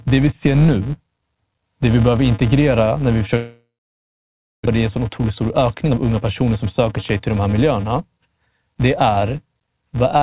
det vi ser nu, det vi behöver integrera när vi försöker det är en så otroligt stor ökning av unga personer som söker sig till de här miljöerna, det är vad